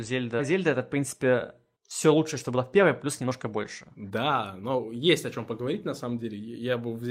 Зельда... Зельда — это, в принципе, все лучшее, что было в первой, плюс немножко больше. Да, но есть о чем поговорить на самом деле. Я бы в